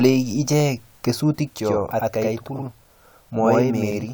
olei ichek kesutikcho atkai tugul, mwoei Mary